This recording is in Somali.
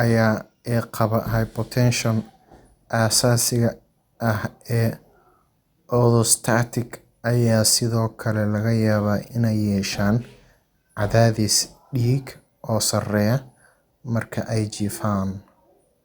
ee qaba hypotension aasaasiga ah ee orthostatic ayaa sidoo kale laga yaabaa inay yeeshaan cadaadis dhiig oo sarreeya marka ay jiifaan.